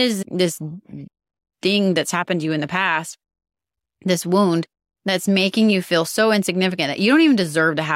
is this thing that's happened to you in the past, this wound that's making you feel so insignificant that you don't even deserve to have